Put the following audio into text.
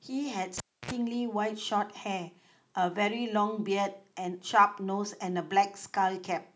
he had startlingly white short hair a very long beard a sharp nose and a black skull cap